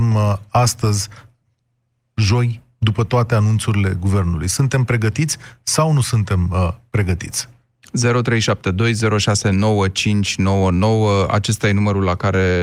uh, astăzi, joi, după toate anunțurile guvernului. Suntem pregătiți sau nu suntem uh, pregătiți? 0372069599. Acesta e numărul la care